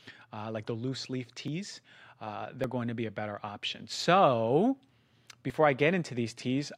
uh, like the loose leaf teas. Uh, they're going to be a better option. So before I get into these teas,